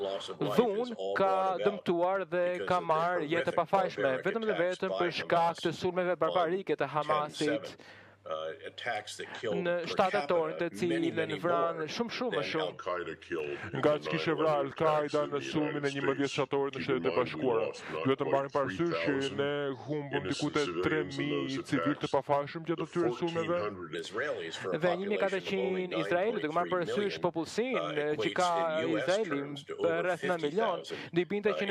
dhun ka dëmtuar dhe ka marë jetë pafajshme, vetëm dhe vetëm për shkak të sulmeve barbarike të Hamasit, Uh, attacks that killed në shtator të cilën vranë shumë shumë më shumë nga që kishe vrarë Al-Qaida në sumin e një mëdjet shatorit në shtetet e bashkuara. Duhet të mbarim parësysh që ne humbëm diku te 3000 civil të pafashëm që gjatë këtyre sumeve. Dhe 1400 izraelitë, të marrë parësysh popullsinë uh, që ka Izraeli rreth 9 milion, ne binte që